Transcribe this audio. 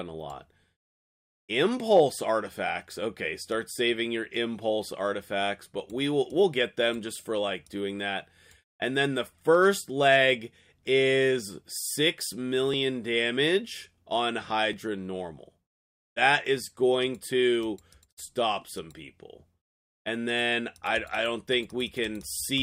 a lot. Impulse artifacts. Okay, start saving your impulse artifacts, but we will we'll get them just for like doing that. And then the first leg is 6 million damage on Hydra normal. That is going to stop some people and then I, I don't think we can see